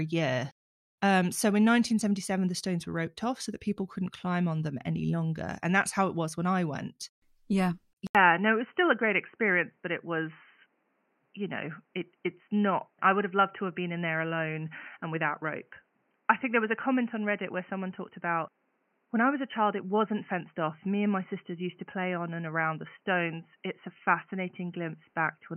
year. Um, so in 1977, the stones were roped off so that people couldn't climb on them any longer. And that's how it was when I went. Yeah. Yeah. No, it was still a great experience, but it was, you know, it it's not. I would have loved to have been in there alone and without rope. I think there was a comment on Reddit where someone talked about when I was a child, it wasn't fenced off. Me and my sisters used to play on and around the stones. It's a fascinating glimpse back to